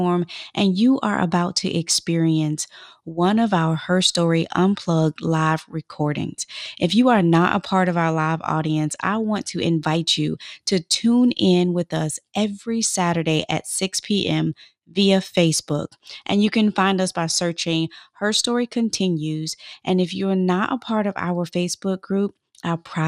And you are about to experience one of our Her Story Unplugged live recordings. If you are not a part of our live audience, I want to invite you to tune in with us every Saturday at 6 p.m via Facebook. And you can find us by searching Her Story Continues. And if you are not a part of our Facebook group, our